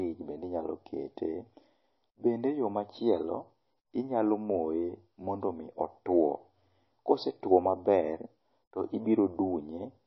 fridge bende inyalo kete. Bende yo machielo, inyalo moe mondo mi otuo. Kosetuo maber to ibiro dunye